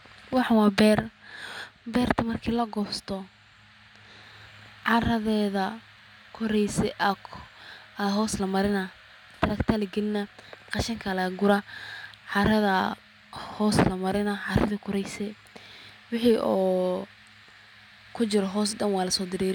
Waxan waa beer bertaa, bertaa marki lagosto, caradheda koreyse aya hoos lamarinaa taragta aya lagalinaa qashinka aya laga guraa, caradha aya hoos la marinaa, caradhi koreyse, wixii o kujiro hoos daan waa lasodarerina,